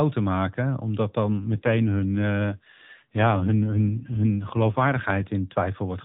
fouten maken. Omdat dan meteen hun, ja, hun, hun, hun geloofwaardigheid in twijfel wordt